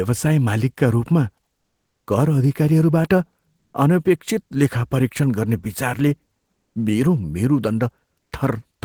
व्यवसाय मालिकका रूपमा, कर अधिकारीहरूबाट अनपेक्षित लेखापरीक्षण गर्ने विचारले मेरो मेरुदण्ड थरथर